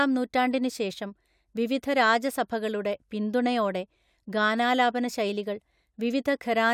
പതിനാറാംനൂറ്റാണ്ടിനുശേഷം, വിവിധരാജസഭകളുടെ പിന്തുണയോടെ, ഗാനാലാപനശൈലികൾ വിവിധഘരാനകളുടെ